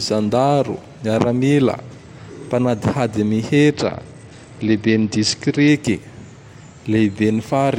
zandaro, miaramila, mpanadihady ami hetra, Leben'ny distriky, lehiben'ny faritse.